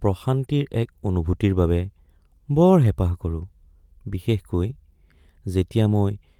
প্ৰশান্তিৰ এক অনুভূতিৰ বাবে বৰ হেঁপাহ কৰোঁ বিশেষকৈ যেতিয়া মই